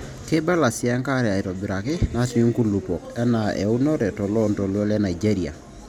Keibalans siienkare aaitobiraki naatii nkulupuok anaa eunore toloontoluo le Nigeria.